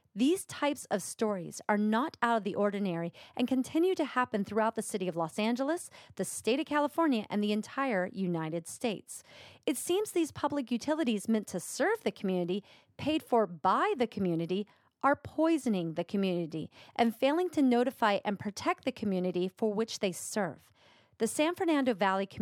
These types of stories are not out of the ordinary and continue to happen throughout the city of Los Angeles, the state of California, and the entire United States. It seems these public utilities meant to serve the community, paid for by the community, are poisoning the community and failing to notify and protect the community for which they serve. The San Fernando Valley